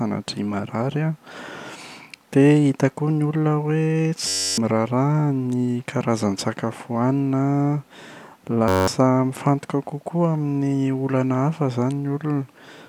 sanatria marary aho. Dia hita koa ny olona hoe tsy miraharaha ny karazan-tsakafo ohanina an, lasa mifantoka kokoa amin’ny olana hafa izany ny olona.